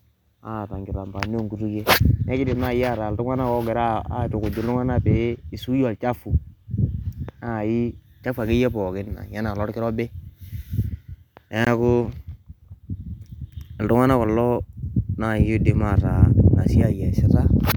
aata inkitambaani onkutukie nekidim naai ataa iltung'anak ogira aitukuj iltung'anak pee isuia olchafu naai olchafu akeyie pookin enaa ilorkirobi neaku iltung'anak kulo naai oidim ataa ina siai eesita